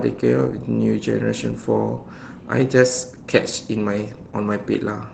they came up with new generation four I just catch in my on my bed lah